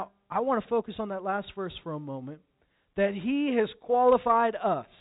I want to focus on that last verse for a moment that he has qualified us